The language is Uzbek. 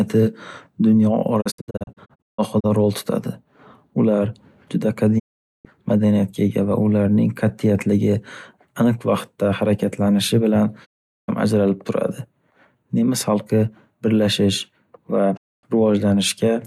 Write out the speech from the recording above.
dunyo orasida alohida rol tutadi. Ular juda qadimiy madaniyatga ega va ularning qattiyatligi, aniq vaqtda harakatlanishi bilan ajralib turadi. Nemis xalqi birlashish va rivojlanishga